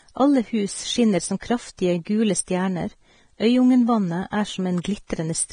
Alle hus skinner som kraftige, gule stjerner, Øyungen-vannet er som en glitrende